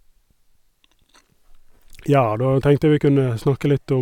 Ja, da tenkte jeg vi kunne snakke litt